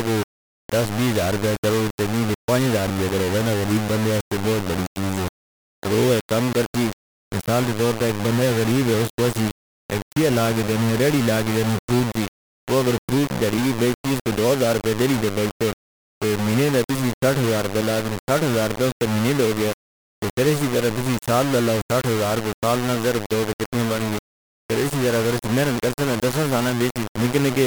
وہ دس بیس آرب ہے کیاڑو دینی دے پانچ آرب بھی اگر ہو گیا ہے نا غریب بندے سے بہت بڑی چیز ہے۔ اگر وہ کام کرسی مثال دے طور پر ایک بندہ غریب ہے اس کو ایسی ایک چھیا لاغ دے دیں ریڈی لاغ دے دیں فروٹ دی وہ اگر فروٹ ریڈی بھی بیچ سی اس کو دو آرب دے دی بیٹے تو مہینے دے تسی ساٹھ آرب لاغ کرو ساٹھ آرب اس تا مہینے دو گیا۔ پھر اس طرح تسی سال دا لاؤ ساٹھ آرب کو سال نہ ضرب دو تو کتنے بن گئے۔ پھر اس طرح اگر اسی محنت کر سکتے ہیں دس سالاں بیچ نکنکے